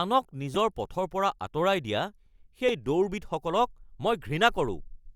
আনক নিজৰ পথৰ পৰা আঁতৰাই দিয়া সেই দৌৰবিদসকলক মই ঘৃণা কৰোঁ